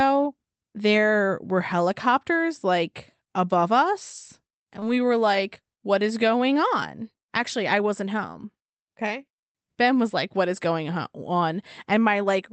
ago, there were helicopters like above us and we were like, "What is going on?" Actually, I wasn't home. Okay. Ben was like, "What is going on?" And my like